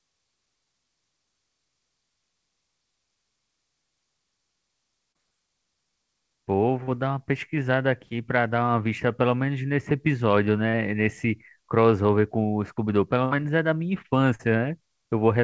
Pô, vou dar uma pesquisada aqui para dar uma vista, pelo menos nesse episódio, né? Nesse crossover com o Scooby-Doo. Pelo menos é da minha infância, né? Eu vou